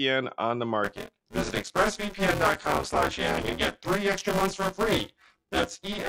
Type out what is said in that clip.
VPN on the market. Visit expressvpn.com slash yang and get three extra months for free. That's